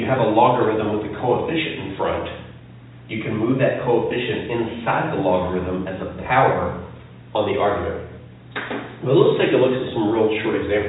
you have a logarithm with a coefficient in front, you can move that coefficient inside the logarithm as a power on the argument. But let's take a look at some real short examples,